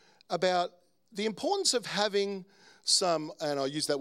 about the importance of having some, and I use that